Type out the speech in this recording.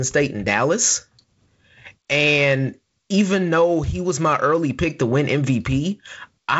State and Dallas. And even though he was my early pick to win MVP, I'm